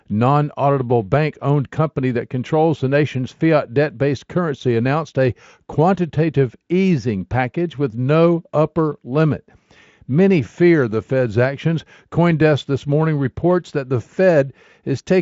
non auditable bank owned company that controls the nation's fiat debt based currency, announced a quantitative easing package with no upper limit. Many fear the Fed's actions. Coindesk this morning reports that the Fed is